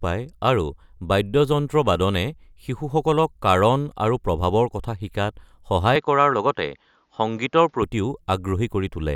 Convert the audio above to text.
পায়, আৰু বাদ্যযন্ত্ৰ বাদনে শিশুসকলক কাৰণ আৰু প্ৰভাৱৰ কথা শিকাত সহায় কৰাৰ লগতে সংগীতৰ প্ৰতিও আগ্ৰহী কৰি তোলে।